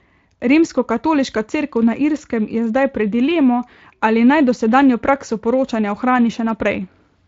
Rimskokatoliška cerkev na Irskem je zdaj pred dilemo, ali naj dosedanjo prakso poročanja ohrani še naprej.